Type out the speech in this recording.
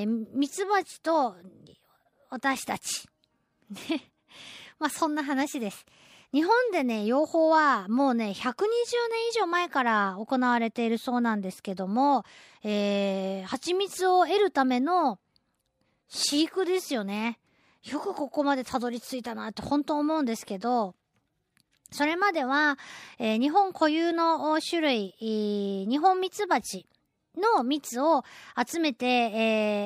ー、ミツバチと私たち。まあそんな話です。日本でね、養蜂はもうね、120年以上前から行われているそうなんですけども、えー、蜂蜜を得るための飼育ですよね。よくここまでたどり着いたなって本当思うんですけど、それまでは、えー、日本固有の種類、えー、日本ミツバチの蜜を集めて、え